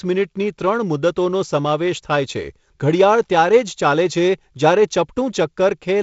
મિનીટની ત્રણ મુદતોનો સમાવેશ થાય છે, ઘડિયાળ ત્યારે જ ચાલે છે જ્યારે ચપટું ચક્કર